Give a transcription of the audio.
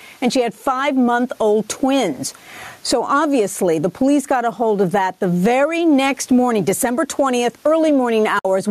And she had five month old twins. So obviously, the police got a hold of that the very next morning, December 20th, early morning hours.